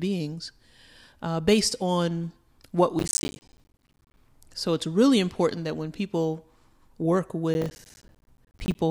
beings uh, based on what we see. So it's really important that when people work with people